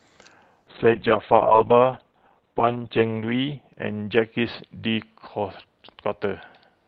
Syed Jaafar Albar Pan Cheng Lui and Jacques De Court Coutre